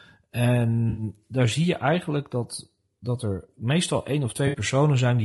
En daar zie je eigenlijk dat, dat er meestal één of twee personen zijn die